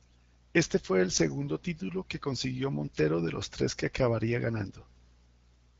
Éste fue el segundo título que consiguió Montero de los tres que acabaría ganando.